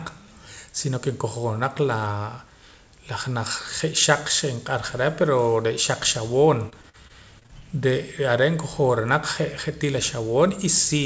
si no ke nkojoora naq la laa janaj je' xaqx nq'ar ja reh pero xaq xawoon je' are' nkojoora naq je' je'tii la xawoon y sii